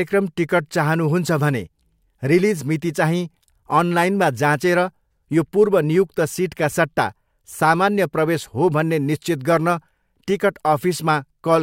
कार्यक्रम टिकट चाहनुहुन्छ भने, रिलिज मितिचाहिँ अनलाइनमा जाँचेर यो पूर्व नियुक्त सिटका सट्टा सामान्य प्रवेश हो भन्ने निश्चित गर्न टिकट अफिसमा कल